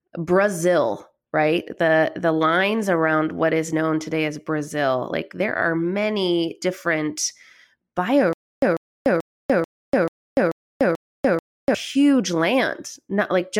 Brazil right the the lines around what is known today as brazil like there are many different bioregions huge land not like